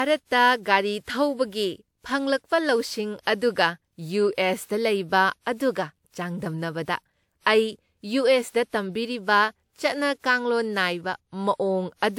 ꯚꯥꯔꯠꯇ ꯒꯥꯔꯤ ꯊꯧꯕꯒꯤ ꯐꯪꯂꯛꯄ ꯂꯧꯁꯤꯡ ꯑꯗꯨꯒ ꯌꯨ. ꯑꯦꯁ. ꯗ ꯂꯩꯕ ꯑꯗꯨꯒ ꯆꯥꯡꯗꯝꯅꯕꯗ, ꯑꯩ ꯌꯨ. ꯑꯦꯁ. ꯗ ꯇꯝꯕꯤꯔꯤꯕ ꯆꯠꯅꯀꯥꯡꯂꯣꯟ ꯅꯥꯏꯕ ꯃꯥꯋꯣꯡ